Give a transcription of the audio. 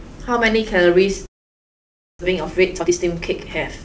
how many calories serving of red tortoise steamed cake have